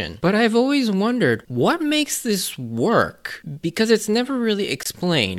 But I've always wondered what makes this work because it's never really explained.